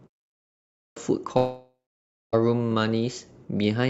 Food Court Harum Manis behind